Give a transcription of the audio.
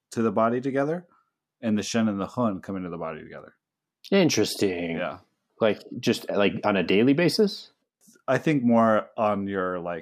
the body together, and the shen and the hun come into the body together. Interesting. Yeah. Like just like on a daily basis. I think more on your like